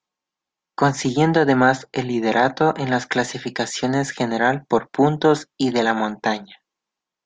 Consiguiendo además el liderato en las clasificaciones General, por Puntos y de la Montaña.